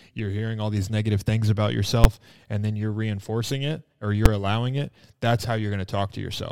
you're hearing all these negative things about yourself, and then you're reinforcing it or you're allowing it, that's how you're going to talk to yourself.